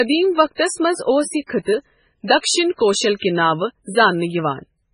قدیم وقتس منزاوس یہ خٕطہٕ دکشِن كوشل کہِ نٲوٕ زانٛنہٕ یوان ۔